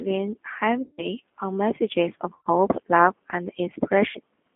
lean heavily on messages of hope, love, and inspiration.